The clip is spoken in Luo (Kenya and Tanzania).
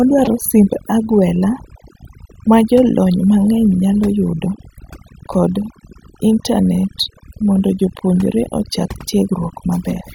Odwaro simb agwela ma jolony mang'eny nyalo yudo kod internate mondo japuonjre ochak tiegruok maber.